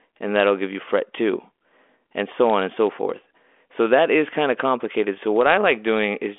and that'll give you fret 2, and so on and so forth. So that is kind of complicated. So what I like doing is